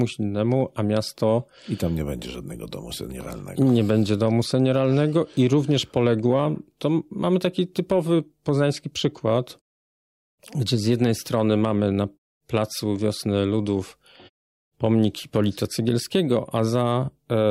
innemu, a miasto. I tam nie będzie żadnego domu senioralnego. Nie będzie domu senioralnego i również poległa. To mamy taki typowy poznański przykład gdzie z jednej strony mamy na placu Wiosny Ludów pomnik Hipolita Cygielskiego, a za